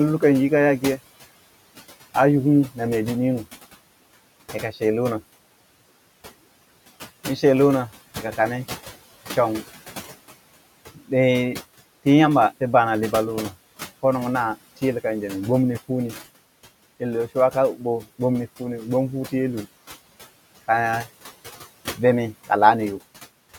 lul kan yi aa gee a yuukung na meeh dit nunu nika shee loona nin she loona mika kanee shong ti yamba ti bana liɓan loona funung na tii yelkan jemi gbonifuuni yello shwa ka ɓo gbomnifuni, gbomfuu tiyee lul ka veemii kalani yoo.